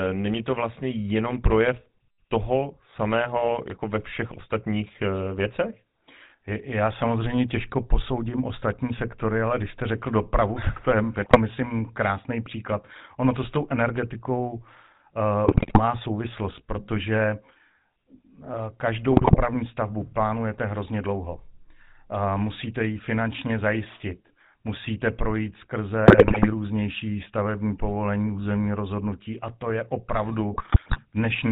e, není to vlastně jenom projev toho samého jako ve všech ostatních e, věcech? Já samozřejmě těžko posoudím ostatní sektory, ale když jste řekl dopravu, tak to je, jako myslím, krásný příklad. Ono to s tou energetikou e, má souvislost, protože každou dopravní stavbu plánujete hrozně dlouho. Eh, musíte ji finančně zajistit, musíte projít skrze nejrůznější stavební povolení, územní rozhodnutí a to je opravdu v dnešní